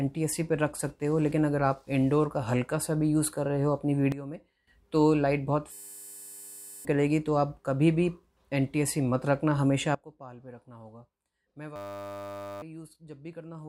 N T पर रख सकते हो लेकिन अगर आप इंडोर का हल्का सा भी यूज़ कर रहे हो अपनी वीडियो में तो लाइट बहुत करेगी तो आप कभी भी एन मत रखना हमेशा आपको पाल पे रखना होगा मैं वाइल्ड लिए यूज़ जब भी करना